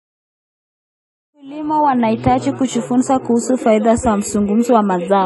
Wakulima wanahitaji kujifunza kuhusu faida za mzunguko wa mazao.